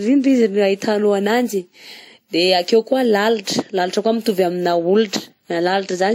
indrindra izy no ahitanao ananjy, de akeo koà lalitra lalitra koà mitovy amina olitra na lalitra zany